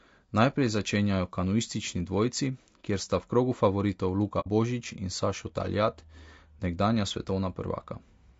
Najprej začenjajo kanuistični dvojci, kjer sta v krogu favoritov Luka Božič in Sašo Taljat, nekdanja svetovna prvaka.